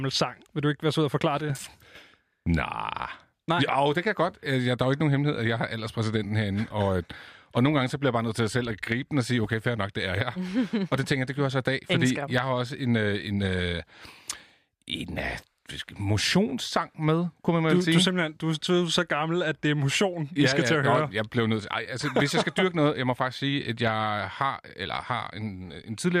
sang. Vil du ikke være så og forklare det? Nah. Nej. Jo, det kan jeg godt. Øh, jeg, der er jo ikke nogen hemmelighed, at jeg har alderspræsidenten herinde, og, øh, og nogle gange så bliver jeg bare nødt til at selv at gribe den og sige, okay, fair nok, det er jeg. og det tænker jeg, det gør jeg så i dag, fordi Ingen jeg har også en, øh, en, en, en motionssang med, kunne man du, sige. Du er simpelthen du er så gammel, at det er motion, vi ja, skal ja, til at høre. Jeg blev nødt til... Ej, altså, hvis jeg skal dyrke noget, jeg må faktisk sige, at jeg har, eller har en, en tidligere